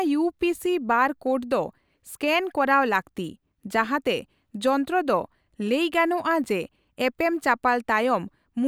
U P C bar code ᱫᱚ ᱤᱥᱠᱮᱱ ᱠᱚᱨᱟᱣ ᱞᱟᱹᱠᱛᱤ, ᱡᱟᱦᱟᱸᱛᱮ ᱡᱚᱱᱛᱨᱚ ᱫᱚ ᱞᱟᱹᱭ ᱜᱟᱱᱚᱜᱼᱟ ᱡᱮ ᱮᱯᱮᱢᱪᱟᱯᱟᱞ ᱛᱟᱭᱚᱢ